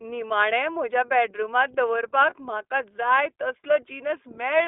निमाणें म्हज्या बॅडरूमांत दवरपाक म्हाका जाय तसलो जिनस मेळ्ळो.